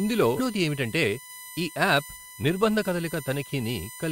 ఇందులో రెండోది ఏమిటంటే, ఈ యాప్ నిర్బంధ కదలిక తనిఖీని